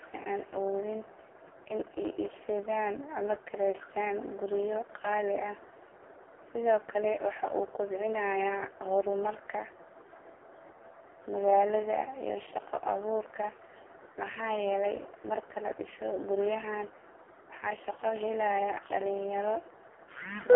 dadka aan awothin in ay ibsadan ama ay kireystan guriyo qali ah, sidho kale wuhu kubcinaya hormarka ,magalada iyo shaqa aburka , maxa yele marki ladiso guriyahan, waha shaqo helaya dalin yaro